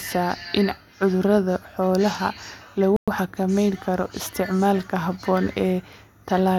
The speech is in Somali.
in cudurrada xoolaha lagu xakameyn karo isticmaalka habboon ee tallaalka.